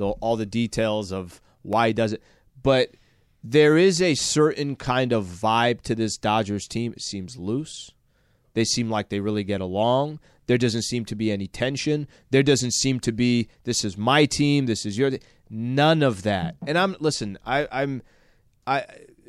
the, all the details of why he does it. But there is a certain kind of vibe to this Dodgers team. It seems loose. They seem like they really get along. There doesn't seem to be any tension. There doesn't seem to be this is my team, this is your. Th-. None of that. And I'm listen. I, I'm. I